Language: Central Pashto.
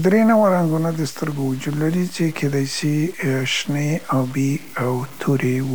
دری نوع رنګونه د سترګو وجود لري څې کیدای سي، شنې، ابي او تورې